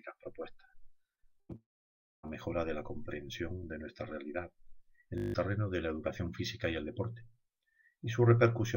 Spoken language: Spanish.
propuestas, contribuyendo mejora de la comprensión de nuestra realidad en terreno de la educación física y el deporte, y su repercusión